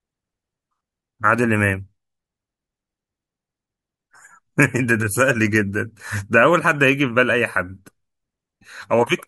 عادل امام ده ده سهل جدا ده اول حد هيجي في بال اي حد هو في